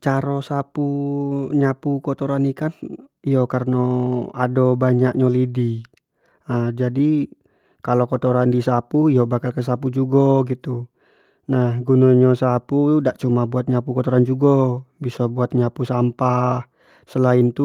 caro sapu- nyapu kotoran ikan yo kareno ado banyak nyo lidi jadimkalau kotoran di sapu yo bakal tersapu jugo gitu, nah guno nyo sapu dak cuman buat nyapu kotoran jugo biso jugo buat nyapu sampah, selain